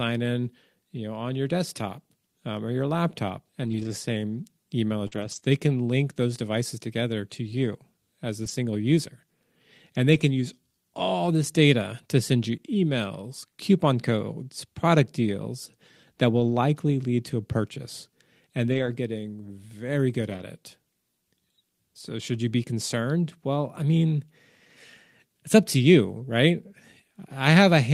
sign in, you know, on your desktop um, or your laptop and use the same email address, they can link those devices together to you as a single user, and they can use all this data to send you emails, coupon codes, product deals that will likely lead to a purchase and they are getting very good at it. So, should you be concerned? Well, I mean, it's up to you, right? I have a